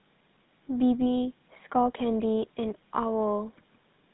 Bebe Skull Candy and Owl